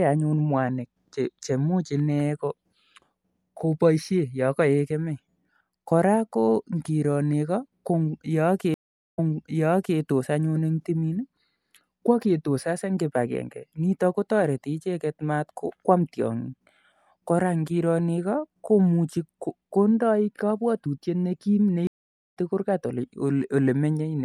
mwanik cheboishee olon kemei